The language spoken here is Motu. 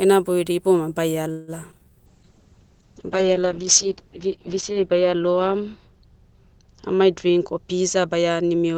Baina boiridia ibouma baiala, baiala vc- v- vc ai baia loam, amai drink o piza baia anim